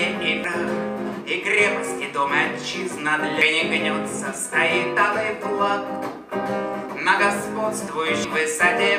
и ветрах И крепости дома отчизна для И не гнется, стоит алый флаг На господствующей высоте